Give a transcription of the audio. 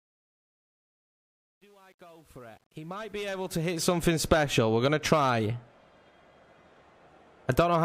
go for this? Do I go for it? He might be able to hit something special. We're going to try. I don't know